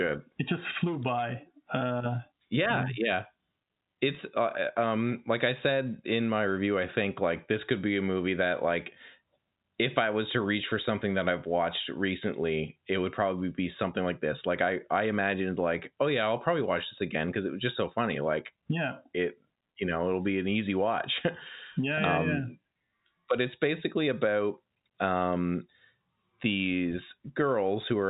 good. It just flew by. Uh, yeah, and... yeah. It's uh, uh, um like I said in my review, I think like this could be a movie that like if I was to reach for something that I've watched recently, it would probably be something like this. Like I, I imagined like, oh yeah, I'll probably watch this again because it was just so funny. Like, yeah, it, you know, it'll be an easy watch. yeah, um, yeah, But it's basically about um, these girls who are